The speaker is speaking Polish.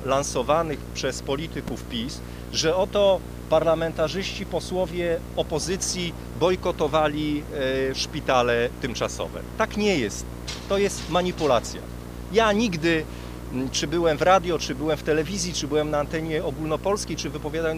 lansowanych przez polityków PiS, że oto parlamentarzyści, posłowie opozycji bojkotowali e, szpitale tymczasowe. Tak nie jest. To jest manipulacja. Ja nigdy, czy byłem w radio, czy byłem w telewizji, czy byłem na antenie ogólnopolskiej, czy wypowiadając